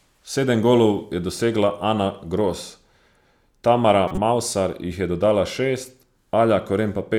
Sedem golov je dosegla Ana Gros, Tamara Mavsar jih je dodala šest, Alja Koren pa